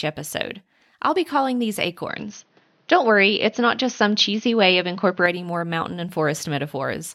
episode. I'll be calling these acorns. Don't worry, it's not just some cheesy way of incorporating more mountain and forest metaphors.